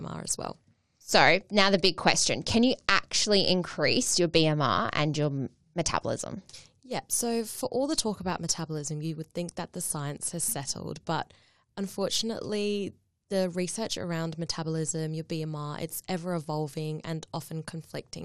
BMR as well. So now the big question: Can you actually increase your BMR and your metabolism? Yeah, so for all the talk about metabolism, you would think that the science has settled, but unfortunately, the research around metabolism, your BMR, it's ever evolving and often conflicting.